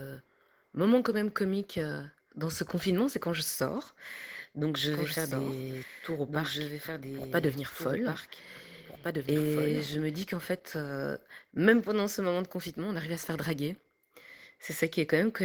moments quand même comiques dans ce confinement, c'est quand je sors. Donc, je vais faire des tours au parc pour pas devenir folle. Et je me dis qu'en fait, euh, même pendant ce moment de confinement, on arrive à se faire draguer. C'est ça qui est quand même